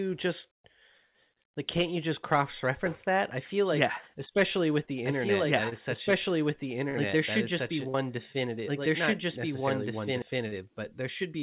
just like can't you just cross reference that? I feel like, yeah. especially with the internet, that is such a like there should just be one definitive, like not necessarily one definitive, but there should be